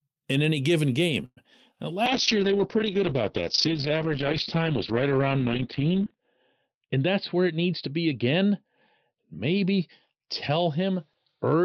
in any given game. Now, last year, they were pretty good about that. Sid's average ice time was right around 19, and that's where it needs to be again maybe tell him, urge